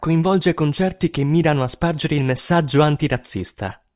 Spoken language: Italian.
coinvolge concerti che mirano a spargere il messaggio antirazzista.